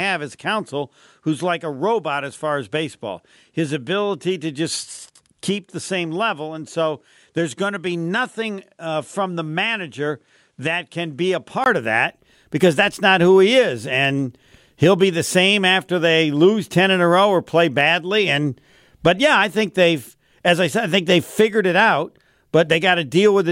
have is Counsell, who's like a robot as far as baseball. His ability to just keep the same level, and so there's going to be nothing uh, from the manager that can be a part of that because that's not who he is, and he'll be the same after they lose ten in a row or play badly. And but yeah, I think they've as I said, I think they figured it out, but they got to deal with